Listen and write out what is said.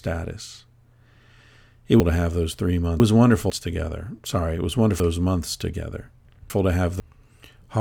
status it was wonderful to have those three months together. Sorry, it was wonderful to have those months together.